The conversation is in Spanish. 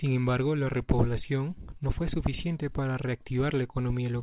Sin embargo la repoblación no fue suficiente para reactivar la economía